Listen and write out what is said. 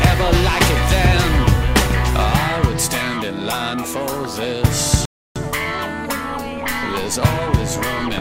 ever like it then? I would stand in line for this. There's always room